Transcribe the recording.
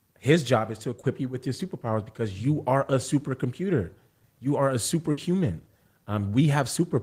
his job is to equip you with your superpowers because you are a supercomputer. You are a superhuman. Um, we have